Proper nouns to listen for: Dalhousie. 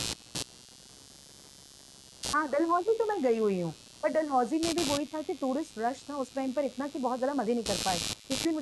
हाँ डलहौजी तो मैं गई हुई हूँ पर डलहौजी में भी वही था कि टूरिस्ट रश था उस टाइम पर इतना कि बहुत ज्यादा मजे नहीं कर पाए इसलिए मुझे